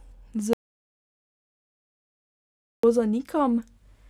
Z tako zanikam!